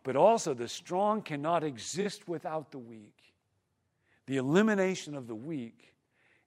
but also the strong cannot exist without the weak. The elimination of the weak